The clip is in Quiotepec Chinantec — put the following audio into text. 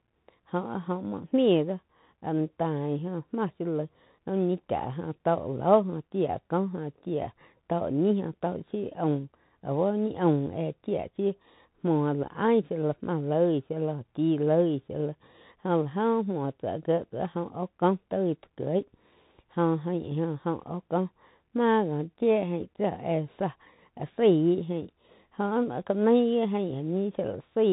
oh-oh muo nih do áh ni taín joh má shiu laig úh ñi chá joh tó loh chía kóh jo chía tó ñi, to shiu aum au úh ñi aum éh chía shiu muo lá ain shia la máh loi shía lá joh chí loi shía la jo la óh muo tsáh áh gie tsá áh óh oh kóh toi chá kieg joh ain joh óh kóh má oh chíe jain tsio éh záh áh zaí jain joh cá nain ji áh ain óh ñi shía lá zaí